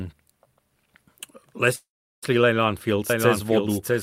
Leslie Leland Fields cez vodu,